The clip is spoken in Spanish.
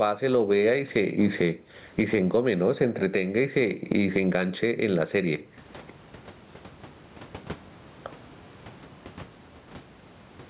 pase, lo vea y se, y se, y se engome, ¿no? Se entretenga y se, y se enganche en la serie.